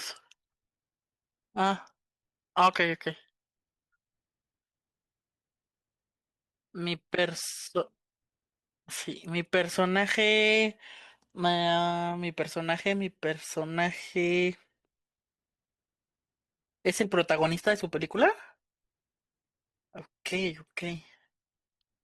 Ah, ah, ok, ok. Mi perso, sí, mi personaje, ah, mi personaje, mi personaje es el protagonista de su película. Ok, ok.